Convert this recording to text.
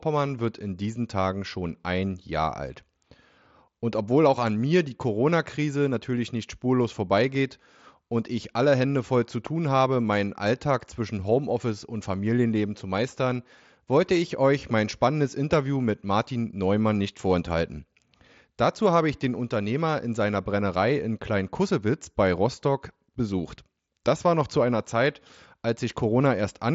wird in diesen Tagen schon ein Jahr alt. Und obwohl auch an mir die Corona-Krise natürlich nicht spurlos vorbeigeht und ich alle Hände voll zu tun habe, meinen Alltag zwischen Homeoffice und Familienleben zu meistern, wollte ich euch mein spannendes Interview mit Martin Neumann nicht vorenthalten. Dazu habe ich den Unternehmer in seiner Brennerei in Kleinkussewitz bei Rostock besucht. Das war noch zu einer Zeit, als sich Corona erst